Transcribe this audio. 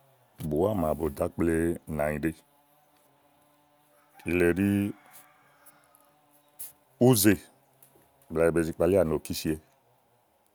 Bùwá màa bo dò ákple nànyiɖe. kile ɖí úzè blɛ̀ɛ be zi kpalíà nì òkísie.